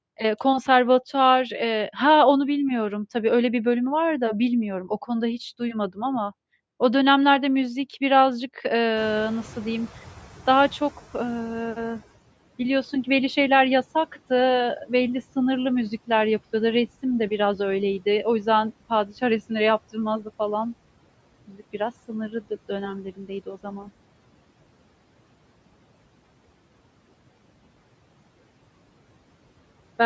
e, konservatuar e, ha onu bilmiyorum. Tabii öyle bir bölümü var da bilmiyorum. O konuda hiç duymadım ama o dönemlerde müzik birazcık e, nasıl diyeyim Daha çok eee, biliyorsun ki belli şeyler yasaktı. Belli sınırlı müzikler yapılıyordu. Resim de biraz öyleydi. O yüzden padişah resimleri yaptırmazdı falan. Müzik biraz sınırlı dö- dönemlerindeydi o zaman.